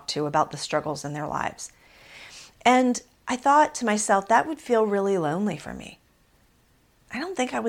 to about the struggles in their lives. And I thought to myself, that would feel really lonely for me. I don't think I